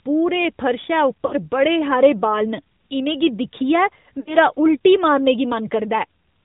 पूरे फर्शै उप्पर बड़े हारे बाल न। इ'नें गी दिक्खियै मेरा उल्टी मारने गी मन करदा ऐ।